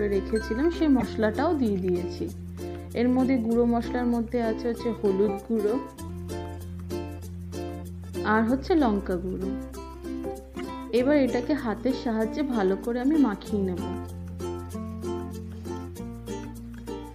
রেখেছিলাম সেই মশলাটাও দিয়ে দিয়েছি এর মধ্যে গুঁড়ো মশলার মধ্যে আছে হচ্ছে হলুদ গুঁড়ো আর হচ্ছে লঙ্কা গুঁড়ো এবার এটাকে হাতের সাহায্যে ভালো করে আমি মাখিয়ে নেব